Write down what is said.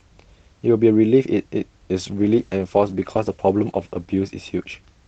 IT will be A relief if IT is really enforced because the problem of abuse is huge